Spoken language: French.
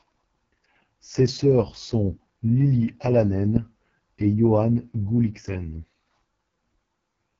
Ses sœurs sont Lilli Alanen et Johan Gullichsen.